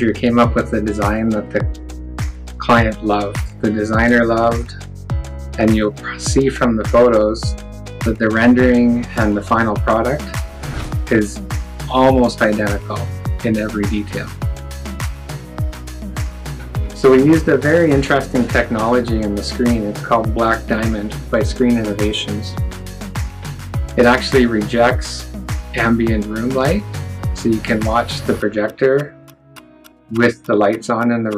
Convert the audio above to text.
came up with a design that the client loved, the designer loved, and you'll see from the photos that the rendering and the final product is almost identical in every detail. So we used a very interesting technology in the screen. It's called Black Diamond by Screen Innovations. It actually rejects ambient room light, so you can watch the projector with the lights on in the